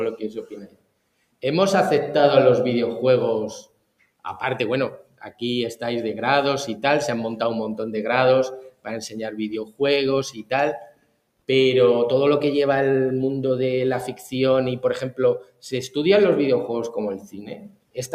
coloquio si opináis. ¿Hemos aceptado los videojuegos? Aparte, bueno, aquí estáis de grados y tal, se han montado un montón de grados para enseñar videojuegos y tal, pero todo lo que lleva el mundo de la ficción y, por ejemplo, ¿se estudian los videojuegos como el cine? ¿Es